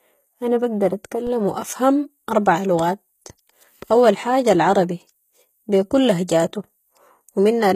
انا بقدر اتكلم و افهم اربعة لغات، اول حاجة العربي، بي كل لهجاتو ومنها